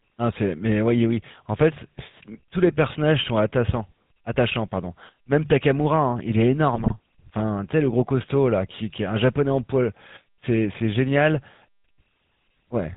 Ah, c'est, mais oui oui. En fait, c'est- tous les personnages sont attachants, attachants pardon. Même Takamura, hein, il est énorme. hein. Enfin, tu sais le gros costaud là, qui, qui est un japonais en poil, c'est c'est génial. Ouais.